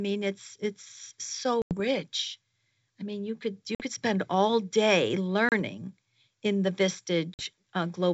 mean, it's it's so rich. I mean, you could you could spend all day learning in the Vistage uh, global